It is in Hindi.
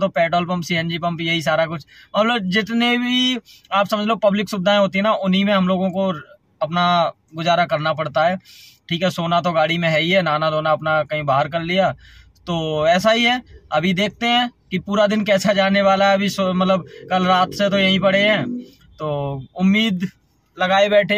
तो पेट्रोल पंप सीएनजी पंप यही सारा कुछ मतलब जितने भी की आप समझ लो पब्लिक सुविधाएं होती है ना उन्हीं में हम लोगों को अपना गुजारा करना पड़ता है ठीक है सोना तो गाड़ी में है ही है नाना धोना अपना कहीं बाहर कर लिया तो ऐसा ही है अभी देखते हैं कि पूरा दिन कैसा जाने वाला है अभी मतलब कल रात से तो यहीं पड़े हैं तो उम्मीद लगाए बैठे